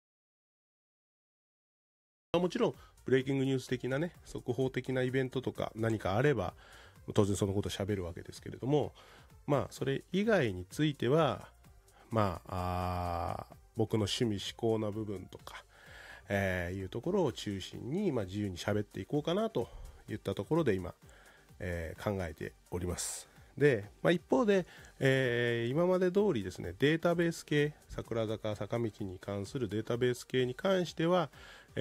まあもちろんブレイキングニュース的なね速報的なイベントとか何かあれば当然そのこと喋るわけですけれどもまあそれ以外についてはまあ、あ僕の趣味思考な部分とか、えー、いうところを中心に、まあ、自由に喋っていこうかなといったところで今、えー、考えております。で、まあ、一方で、えー、今まで通りですねデータベース系桜坂坂道に関するデータベース系に関しては、